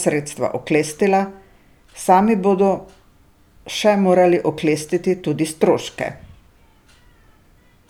sredstva oklestila, sami bodo še morali oklestiti tudi stroške.